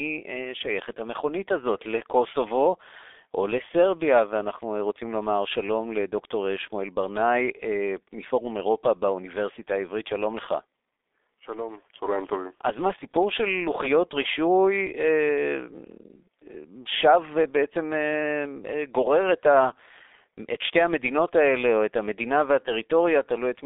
אה, שייכת המכונית הזאת, לקוסובו או לסרביה, ואנחנו רוצים לומר שלום לדוקטור שמואל ברנאי מפורום אירופה באוניברסיטה העברית, שלום לך. שלום, צהריים טובים. אז מה, סיפור של לוחיות רישוי, אה, שב ובעצם אה, אה, גורר את ה... את שתי המדינות האלה, או את המדינה והטריטוריה, תלוי את